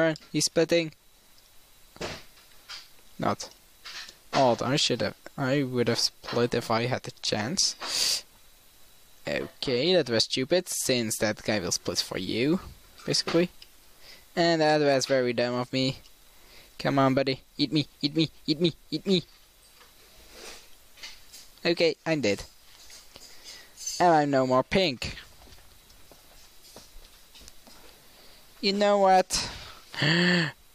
run. He's splitting. Not. Oh, I should have. I would have split if I had the chance. Okay, that was stupid, since that guy will split for you, basically. And that was very dumb of me. Come on, buddy. Eat me, eat me, eat me, eat me. Okay, I'm dead. And I'm no more pink. You know what?